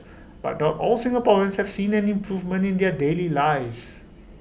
but not all Singaporeans have seen an improvement in their daily lives